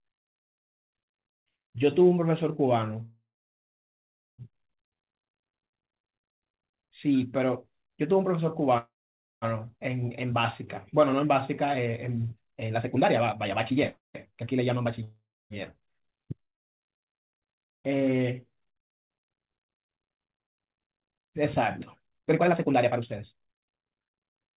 Yo tuve un profesor cubano, sí, pero yo tuve un profesor cubano en, en básica, bueno, no en básica, eh, en, en la secundaria, va- vaya, bachiller, eh, que aquí le llaman bachiller. Eh, exacto. Pero ¿cuál es la secundaria para ustedes?